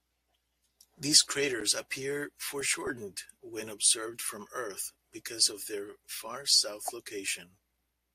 These craters appear foreshortened when observed from Earth because of their far south location.